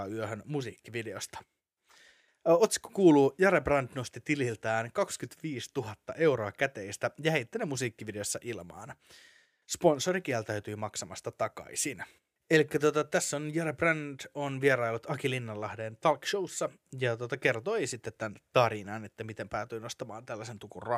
yöhön musiikkivideosta. Otsikko kuuluu, Jare Brand nosti tililtään 25 000 euroa käteistä ja heitti ne musiikkivideossa ilmaan. Sponsori kieltäytyi maksamasta takaisin. Eli tota, tässä on Jare Brand on vierailut Aki Linnanlahden talk showssa ja tota, kertoi sitten tämän tarinan, että miten päätyi nostamaan tällaisen tukun